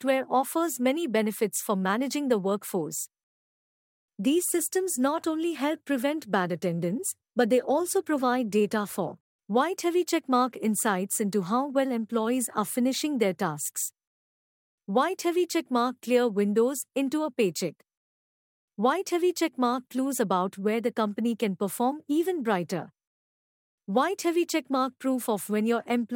offers many benefits for managing the workforce. These systems not only help prevent bad attendance, but they also provide data for White Heavy Checkmark insights into how well employees are finishing their tasks. White Heavy Checkmark clear windows into a paycheck. White Heavy Checkmark clues about where the company can perform even brighter. White Heavy Checkmark proof of when your